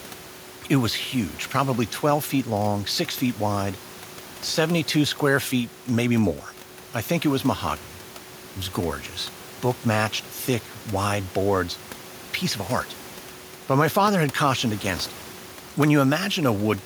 It was huge, probably 12 feet long, six feet wide, 72 square feet, maybe more. I think it was mahogany. It was gorgeous book matched, thick, wide boards, a piece of art. But my father had cautioned against it. When you imagine a wood